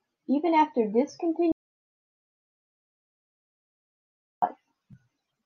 Even after discontinuing life.